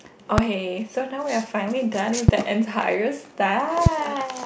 okay so now we're finally done with the entire stack